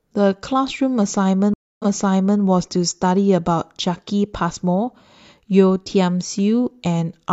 The class assignment was to study about Jacki Passmore Yeo Tiam Siew and